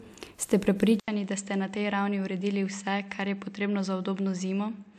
Ste prepričani, da ste na tej ravni uredili vse, kar je potrebno za udobno zimo?